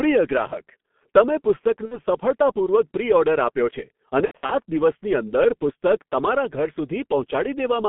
પ્રિય ગ્રાહક! તમે પુસ્તકનો સફળતાપૂર્વક પ્રી ઓર્ડર આપ્યો છે અને સાત દિવસની અંદર પુસ્તક તમારા ઘર સુધી પહોંચાડી દેવામાં